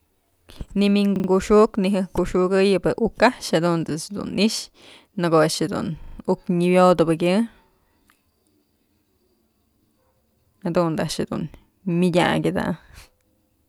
Ni'i minkuxuk ni'i jajkoxukëyëp uk a'ax jadun a'ax dun i'ixë në ko'o a'ax jedun uk nyëwodubëkyë jadun da a'ax jedun myëdyakë ada'a.